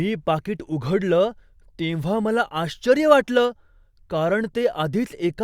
मी पाकीट उघडलं तेव्हा मला आश्चर्य वाटलं, कारण ते आधीच एका